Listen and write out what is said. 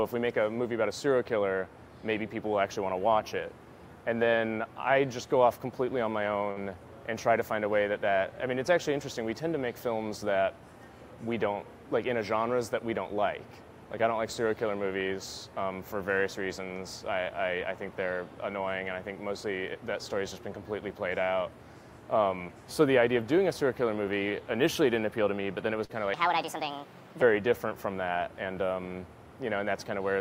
if we make a movie about a serial killer, maybe people will actually want to watch it. And then I just go off completely on my own and try to find a way that that, I mean, it's actually interesting. We tend to make films that we don't, like in genres that we don't like. Like I don't like serial killer movies um, for various reasons. I, I, I think they're annoying and I think mostly that story's just been completely played out. Um, so the idea of doing a serial killer movie initially didn't appeal to me, but then it was kind of like, how would I do something very different from that? And um, you know, and that's kind of where